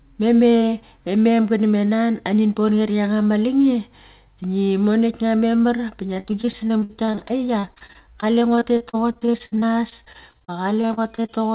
Me, me mem gana me nan anin bon ngerianga ma lange da ngi monakt nga memar ba ngia tugisnang vat kianga, aia kale ngo tet toqote sanas. Va qale ngo tet